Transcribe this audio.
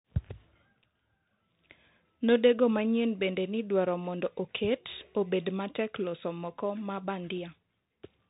Nodego manyien bende nidwaroni mondo oket obed matek loso moko ma bandia.